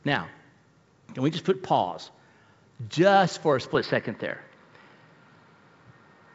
Now, can we just put pause just for a split second there?